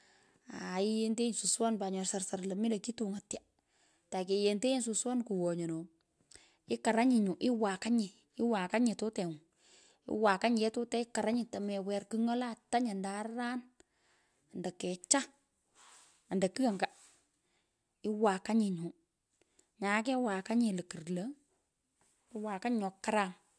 aaiyenteenyi, suswon pat nyo sarsar lo mendo kituny'oi, tya, takeyenteenyi suswon kuwenyii noo ikaranyi nyu. iwakanyi tutengu. Iwakany, yee tute tomewer kigh nyola tany ando aran ando kecha ando kigh anya. Iwakanyi, nyu. Nyae kewakanyi, lokur lo, iwakanyi nyo karam